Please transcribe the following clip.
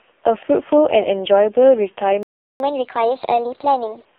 a fruitful and enjoyable retirement requires early planning